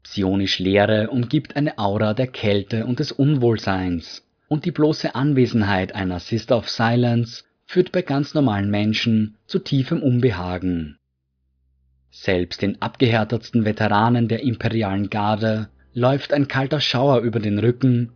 Psionisch Leere umgibt eine Aura der Kälte und des Unwohlseins, und die bloße Anwesenheit einer Sister of Silence führt bei ganz normalen Menschen zu tiefem Unbehagen. Selbst den abgehärtetsten Veteranen der imperialen Garde läuft ein kalter Schauer über den Rücken,